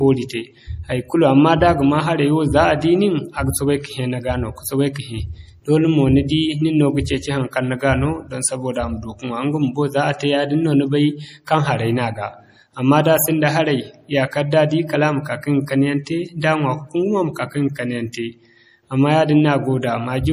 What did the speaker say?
foori te haikulu, amma da a ga ma haraiwo za a di nin, a ga soobay ka hẽ ni ga no ka soobay ka hẽ. Doole mo ni di, nin no ga ceeci haŋkaŋ ni ga no don sabida a ma du ma ɲwa, ɲga bumbo za a te yaadin no ni bay kaŋ haray no a ga. Amma da a sinda haray ya kala da di, kala a ma ka kin ga kani yaŋ te da a ɲwa ka kungu, a ma ka ka ɲga kani yaŋ te amma yaadin no a go da maje